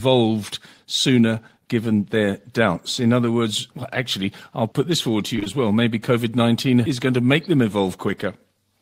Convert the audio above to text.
evolved sooner given their doubts? In other words, well, actually, I'll put this forward to you as well. Maybe COVID 19 is going to make them evolve quicker.